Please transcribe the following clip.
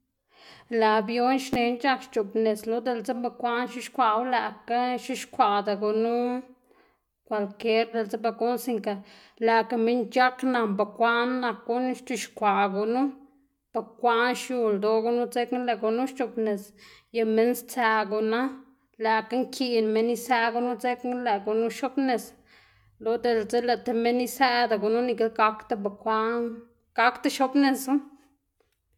lëꞌ avion xnená c̲h̲ak xc̲h̲oꞌbnis lo diꞌltse bukwaꞌn x̱uxkwaꞌwu lëꞌkga x̱uxkwaꞌda gunu kwalkier diꞌltse ba guꞌn singa lëꞌkga minn c̲h̲ak nan bekwaꞌn nak guꞌn xc̲h̲uxkwaꞌ gunu, bekwaꞌn xiu ldoꞌ gunu dzekna lëꞌ gunu xc̲h̲oꞌbnis y minn stsëꞌ gununa lëꞌkga nkiꞌn minn isëꞌ gunu dzekna lëꞌ gunu x̱oꞌbnis lo diꞌltse lëꞌ tib minn isëꞌda gunu nikl gakda bukwaꞌn gakda x̱oꞌbnisu.